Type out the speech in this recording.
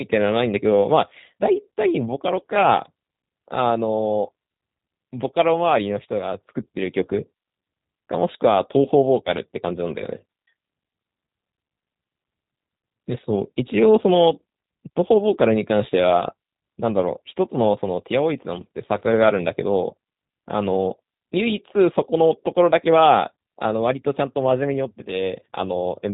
みたいなのはないんだけど、まあ、だいたいボカロか、あの、ボカロ周りの人が作ってる曲か、もしくは東方ボーカルって感じなんだよね。で、そう、一応その、東方ボーカルに関しては、なんだろう、一つのそのティアオイツのってサークルがあるんだけど、あの、唯一そこのところだけは、あの、割とちゃんと真面目に追ってて、あの、え